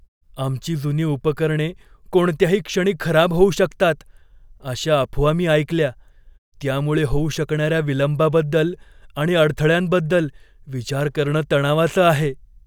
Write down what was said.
आमची जुनी उपकरणे कोणत्याही क्षणी खराब होऊ शकतात अशा अफवा मी ऐकल्या. त्यामुळे होऊ शकणाऱ्या विलंबाबद्दल आणि अडथळ्यांबद्दल विचार करणं तणावाचं आहे.